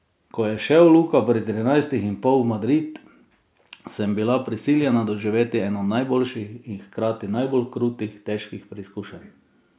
Ko je šel Luka pri trinajstih in pol v Madrid, sem bila prisiljena doživeti eno najboljših in hkrati najbolj krutih, težkih preizkušenj.